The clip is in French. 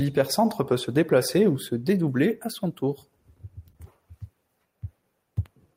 l'hypercentre peut se déplacer ou se dédoubler à son tour.